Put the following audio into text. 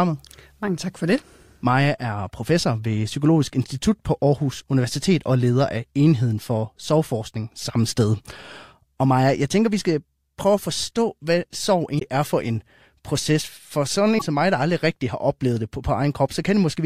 Mange tak for det. Maja er professor ved Psykologisk Institut på Aarhus Universitet og leder af enheden for sovforskning samme sted. Og Maja, jeg tænker, vi skal prøve at forstå, hvad sorg egentlig er for en proces. For sådan som mig, der aldrig rigtig har oplevet det på, på egen krop, så kan det måske